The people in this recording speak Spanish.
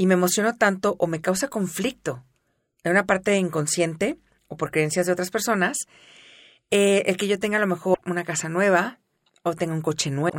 y me emociono tanto o me causa conflicto en una parte inconsciente o por creencias de otras personas, eh, el que yo tenga a lo mejor una casa nueva o tenga un coche nuevo,